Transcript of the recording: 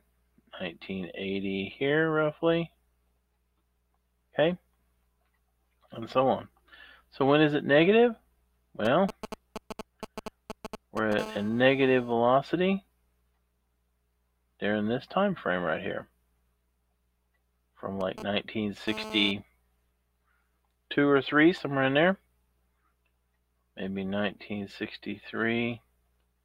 1980 here roughly okay and so on so when is it negative well we're at a negative velocity during this time frame right here from like 1962 or 3 somewhere in there maybe 1963